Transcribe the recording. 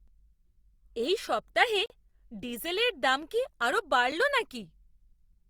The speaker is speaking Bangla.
এই সপ্তাহে ডিজেলের দাম কি আরও বাড়ল নাকি?